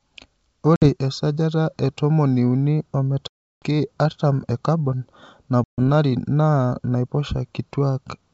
Ore esajata e tomoniuini ometabaiki artam e kabon naponari naa naiposha kituak